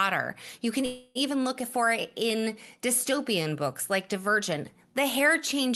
Potter. You can even look for it in dystopian books like Divergent. The hair changes